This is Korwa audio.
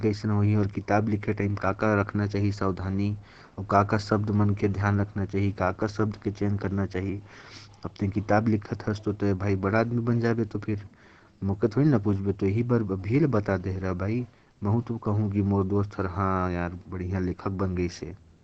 दोस्त किताब लिख रहा है।